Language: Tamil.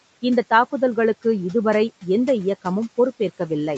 இந்தத் தாக்குதல்களுக்கு இதுவரை எந்தக் இயக்கமும் பொறுப்பேற்கவில்லை.